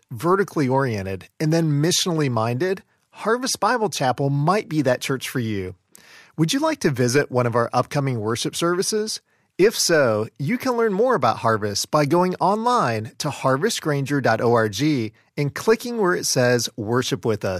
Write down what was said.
vertically oriented and then missionally minded, Harvest Bible Chapel might be that church for you. Would you like to visit one of our upcoming worship services? If so, you can learn more about Harvest by going online to harvestgranger.org and clicking where it says Worship with